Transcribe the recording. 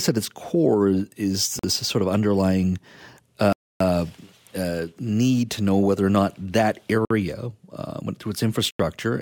at its core is this sort of underlying uh, uh, need to know whether or not that area uh, through its infrastructure